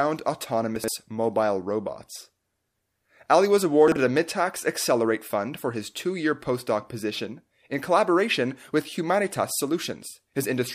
autonomous mobile robots. Ali was awarded a Mitacs Accelerate Fund for his two year postdoc position in collaboration with Humanitas Solutions, his industry